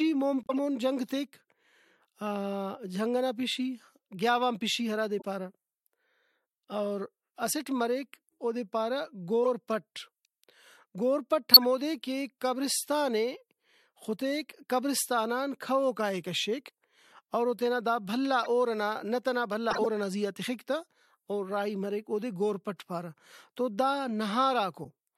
مون مون جنگ تیک جنگ ئنا پشی گیاوان پشی ہرادے پارہ اور اسٹ مریک اودے پارہ گورپٹ گورپٹ ہمودے کہ قبرستان ئے خُتیک قبرستان آن کہوکائے کشیک اور اوتینا دا بھلا ہور ئنا نت ئنا بھلا ہور ئنا زیہا تخک تہ او راہی مریک اودے گور پٹ پارہ تو دا نہاراکو